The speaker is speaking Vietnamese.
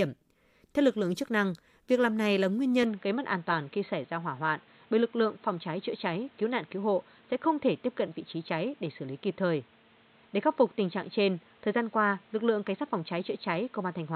hiểm. Theo lực lượng chức năng, Việc làm này là nguyên nhân gây mất an toàn khi xảy ra hỏa hoạn, bởi lực lượng phòng cháy chữa cháy, cứu nạn cứu hộ sẽ không thể tiếp cận vị trí cháy để xử lý kịp thời. Để khắc phục tình trạng trên, thời gian qua, lực lượng cảnh sát phòng cháy chữa cháy công an Thanh